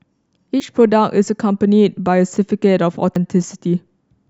each product is accompanied by a certificate of authenticity